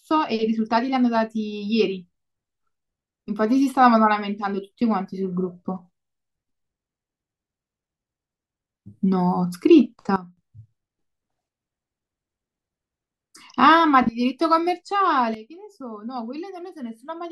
e i risultati li hanno dati ieri. Infatti si stavano lamentando tutti quanti sul gruppo. No, scritta. Ah, ma di diritto commerciale, che ne so? No, quelle non lo so, nessuno ha mai